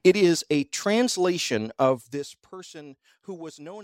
It is a translation of this person who was known